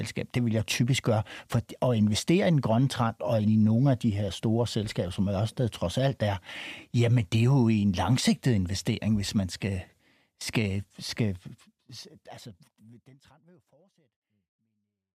selskab? Det vil jeg typisk gøre. For at investere i en grøn trend og i nogle af de her store selskaber, som Ørsted trods alt er, jamen det er jo en langsigtet investering, hvis man skal, skal, skal altså, den trend vil jo fortsætte, mm. men øh,